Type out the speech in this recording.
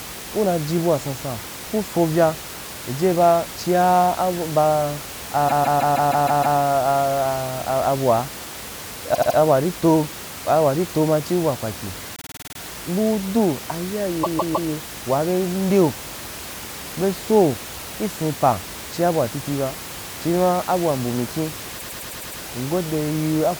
una ji bua sansan ku fovya yie ba chia ba a abu waa, a warito a warito ma chi bua kwafyu budu a ba iyaye waa be ndu be sou ifin pa chia buatitu ba chi numa abua mbu mikiya m gode yi u